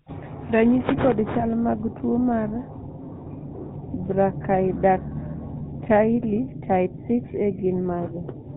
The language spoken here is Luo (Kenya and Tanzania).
ranyisi kod chal mag tuo mar Brachydactyly type 6A gin mage?